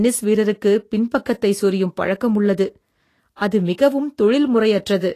Tennis வீரருக்கு பின்பக்கத்தை சொறியும் பழக்கம் உள்ளது, அது மிகவும் தொழில்முறையற்றது.